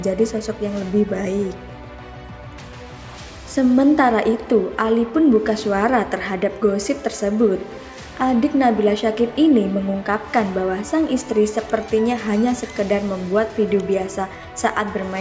menjadi sosok yang lebih baik. Sementara itu, Ali pun buka suara terhadap gosip tersebut. Adik Nabila Syakib ini mengungkapkan bahwa sang istri sepertinya hanya sekedar membuat video biasa saat bermain